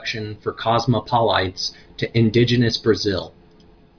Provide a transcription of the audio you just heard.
for cosmopolites to indigenous Brazil.